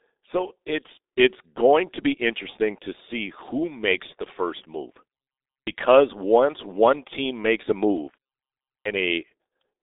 So it's it's going to be interesting to see who makes the first move. Because once one team makes a move and a